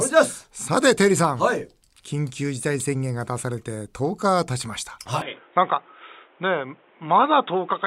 すしますさてテリーさん、はい緊急事態宣言が出されて10日経ちましたはいなんかねまだ10日か